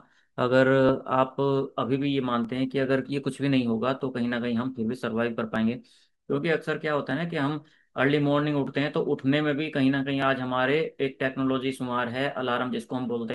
अगर आप अभी भी ये मानते हैं कि अगर ये कुछ भी नहीं होगा तो कहीं ना कहीं हम फिर भी सर्वाइव कर पाएंगे क्योंकि अक्सर क्या होता है ना कि हम अर्ली मॉर्निंग उठते हैं तो उठने में भी कहीं ना कहीं आज हमारे एक टेक्नोलॉजी शुमार है अलार्म जिसको हम बोलते